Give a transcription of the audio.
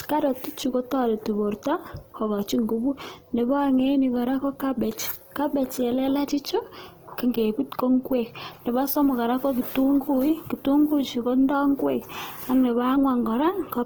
karot ichu kotoreti borto kokochi ngubut nebo oeng en yuu kora ko cabbage, cabbage chelelach ichuu ko ngebut ko ing'wek, nebo somok kora ko kitung'uik, kitung'uichu kindo ngwek ak nebo ang'wan kora ko